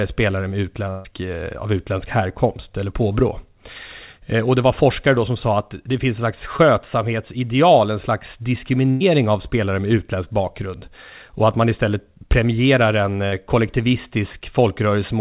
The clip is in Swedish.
spelare med utländsk, eh, av utländsk härkomst eller påbrå. Eh, och det var forskare då som sa att det finns en slags skötsamhetsideal, en slags diskriminering av spelare med utländsk bakgrund. Och att man istället premierar en eh, kollektivistisk folkrörelsemodell